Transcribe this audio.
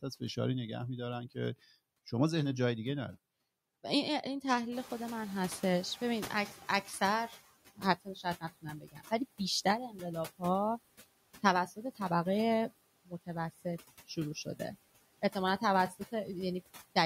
از فشاری نگه میدارن که شما ذهن جای دیگه نره این, تحلیل خود من هستش ببین اکثر حتی شاید نتونم بگم ولی بیشتر انقلاب ها توسط طبقه متوسط شروع شده اعتمالا توسط یعنی